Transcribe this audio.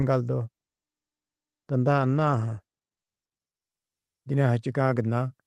yiŋgaldu tunda anna-ã ha dîne-ã ha čîkã gunna,